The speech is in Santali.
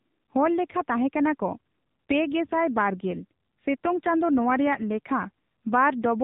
ᱦᱚᱲ ᱞᱮᱠᱷᱟ ᱛᱟᱦᱮᱸᱠᱟᱱᱟ ᱠᱚ ᱯᱮᱜᱮᱥᱟᱭ ᱵᱟᱨᱜᱮᱞ ᱥᱮᱛᱳᱝ ᱪᱟᱸᱫᱳ ᱱᱚᱣᱟ ᱨᱮᱭᱟᱜ ᱞᱮᱠᱷᱟ ᱵᱟᱨ ᱰᱚᱵᱚᱞ